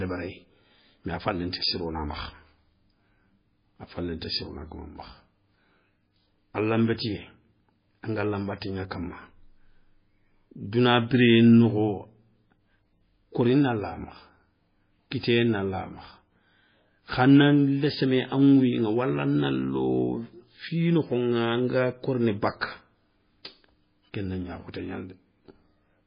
ndébéri mais a falénti sirona makha. A falé nti sirona kama makha, alan bétiyé, angalanbaté gna kama, douna biréyé nokho kori nala makha, kitéyé nala makha, khana léssémé a ŋouyouŋa wala nalo fi nokhoŋa anga korini bakka, ké na gna a khotégnani dé.